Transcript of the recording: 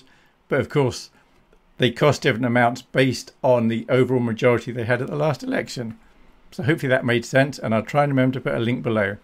But of course, they cost different amounts based on the overall majority they had at the last election. So hopefully that made sense. And I'll try and remember to put a link below.